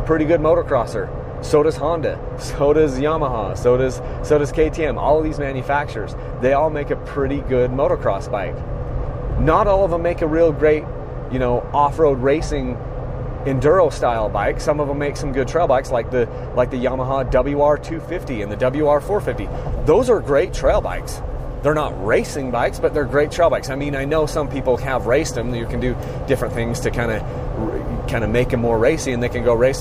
pretty good motocrosser. So does Honda, so does Yamaha, so does, so does KTM. All of these manufacturers, they all make a pretty good motocross bike. Not all of them make a real great, you know, off-road racing enduro style bike. Some of them make some good trail bikes like the like the Yamaha WR250 and the WR450. Those are great trail bikes. They're not racing bikes, but they're great trail bikes. I mean, I know some people have raced them. You can do different things to kind of kind of make them more racy and they can go race